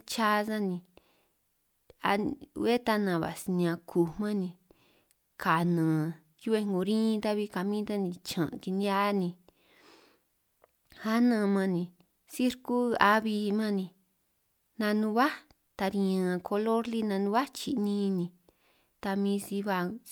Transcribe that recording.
cha ta ni, a' bé ta nanj ba' sinean kuj u man ni kanan hiu'bej 'ngo rin ta'bi kamin ta ni chaan' kini'hia ni, anan man ni si rkú abi man ni nanuhuá ta riñan kolor lí nanuhuá chi'nin ni, ta min si ba